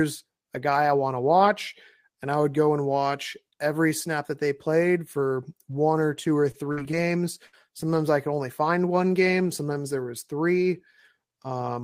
a guy I want to watch. And I would go and watch every snap that they played for one or two or three games. Sometimes I could only find one game, sometimes there was three. Um,